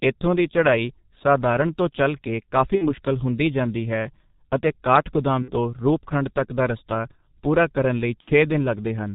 ਇੱਥੋਂ ਦੀ ਚੜ੍ਹਾਈ ਸਾਧਾਰਨ ਤੋਂ ਚਲ ਕੇ ਕਾਫੀ ਮੁਸ਼ਕਿਲ ਹੁੰਦੀ ਜਾਂਦੀ ਹੈ ਅਤੇ ਕਾਠਗੋਦਾਮ ਤੋਂ ਰੂਪਖੁੰਡ ਤੱਕ ਦਾ ਰਸਤਾ ਪੂਰਾ ਕਰਨ ਲਈ ਛੇ ਦਿਨ ਲਗਦੇ ਹਨ।